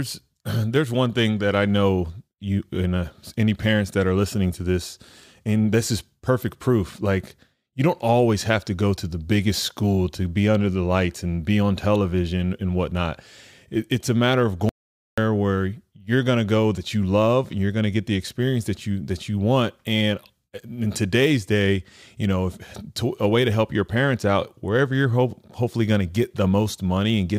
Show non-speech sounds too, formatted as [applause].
There's [clears throat] there's one thing that I know you and uh, any parents that are listening to this, and this is perfect proof. Like you don't always have to go to the biggest school to be under the lights and be on television and whatnot. It, it's a matter of going somewhere where you're going to go that you love and you're going to get the experience that you that you want and in today's day, you know, if, to, a way to help your parents out wherever you're ho- hopefully going to get the most money and get